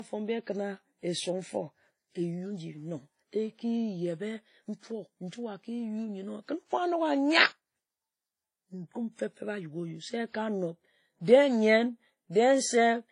mbi ekǝn-na esuk nfo, eyue nji nor eki fam, eki yebe, ka nju kǝn nfo anok a yak, nju feb-feb auk-o-ue, eka nob. De-e nyen, de-e nse,